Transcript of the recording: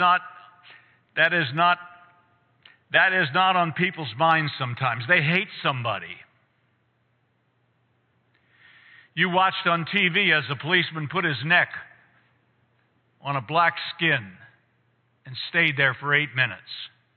not, that is not that is not on people's minds sometimes. They hate somebody. You watched on TV as a policeman put his neck on a black skin and stayed there for eight minutes.